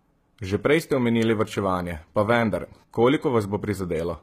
Že prej ste omenili varčevanje, pa vendar, koliko vas bo prizadelo?